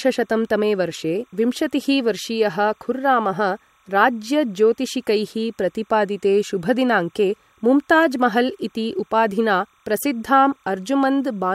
षोडशशतं तमे वर्षे विंशतिः वर्षीयः खुर्रामः राजज्योतिषिकैः प्रतिपादिते शुभदिनाङ्के मुम्ताजमहल् इति उपाधिना प्रसिद्धां अर्जुमन्द्